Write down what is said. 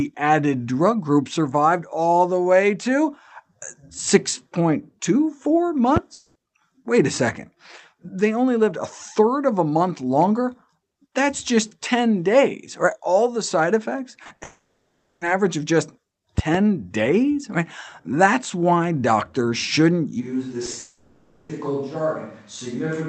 the added drug group survived all the way to 6.24 months? Wait a second. They only lived a third of a month longer? That's just 10 days, right? All the side effects average of just 10 days? I mean, that's why doctors shouldn't use this statistical jargon, significant